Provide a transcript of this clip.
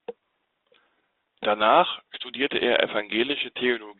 Danach studierte er evangelische Theologie